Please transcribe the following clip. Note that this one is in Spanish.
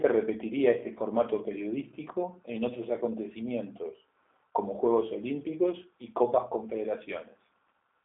repetiría este formato periodístico en otros acontecimientos, como Juegos Olímpicos y Copas Confederaciones.